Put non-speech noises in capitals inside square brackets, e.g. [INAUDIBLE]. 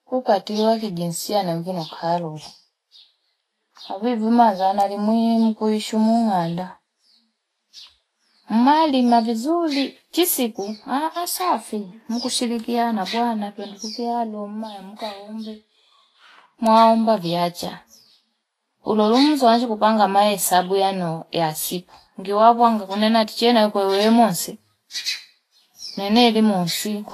Kukatili wa kijinsia na mbino kalola. Hivyo vima zana li mwingi mpuyishu munganda. [NOISE] Mbali mabizuli, chisiku, asafi. Mkushilikia nabuana, tulipufia loma, mkahumbi. Mwaomba viyacha. Ulolumzi wanji kupanga maesabu yano yasipu. Ngiwavu wangu kwenye natichena yukwewe monsi. [NOISE] Nene li monsi kwa